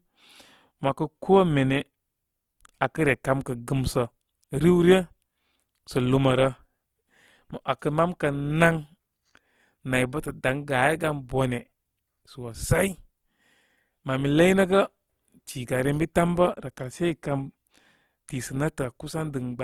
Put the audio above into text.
Mə 'wakə ko mene akə re kamkə' giplusmsə riwryə sə' lumarə. Mə wakə mam kən nanturn, naybətə daŋ gaye gan bone sosai. Man mi ləy nəgə, cigari ən bi tan bə rəkal sai i kən tisə netə' kusan diplusn